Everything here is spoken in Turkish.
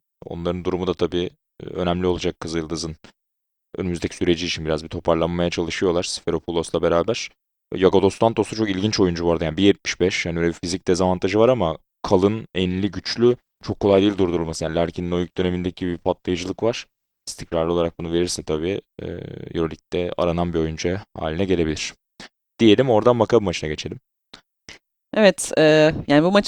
Onların durumu da tabii önemli olacak Kızıldız'ın. Önümüzdeki süreci için biraz bir toparlanmaya çalışıyorlar Sferopoulos'la beraber. Yago Dos Santos'u çok ilginç oyuncu vardı. Yani 1.75 yani öyle bir fizik dezavantajı var ama kalın, enli, güçlü. Çok kolay değil durdurulması. Yani Larkin'in o ilk dönemindeki bir patlayıcılık var istikrarlı olarak bunu verirse tabii e, Euroleague'de aranan bir oyuncu haline gelebilir. Diyelim oradan Makabi maçına geçelim. Evet e, yani bu maçı